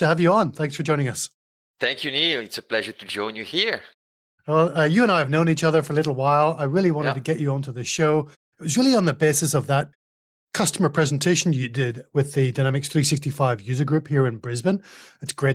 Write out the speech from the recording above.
to have you on. Thanks for joining us. Thank you, Neil. It's a pleasure to join you here. Well, uh, you and I have known each other for a little while. I really wanted yeah. to get you onto the show. It was really on the basis of that customer presentation you did with the Dynamics 365 user group here in Brisbane. It's great